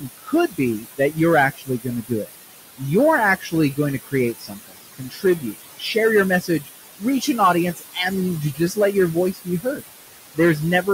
could be that you're actually going to do it. You're actually going to create something, contribute, share your message, reach an audience, and just let your voice be heard. There's never